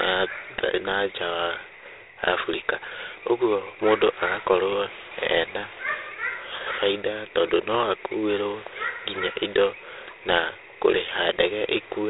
na nja wa Afrika, ũgwo mũndũ agakorwo ena baida tondũ no akuirwo nginya indo, na kũrĩha ndege ĩkue